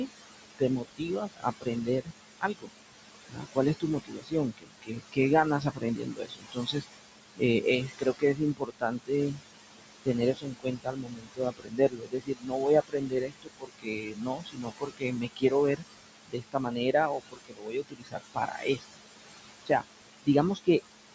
te motivas a aprender algo? ¿Ah? ¿Cuál es tu motivación? ¿Qué, qué- qué ganas aprendiendo eso? Entonces, eh, es, creo que es importante tener eso en cuenta al momento de aprenderlo. Es decir, no voy a aprender esto porque no, sino porque me quiero ver de esta manera o porque lo voy a utilizar para esto. O sea, digamos que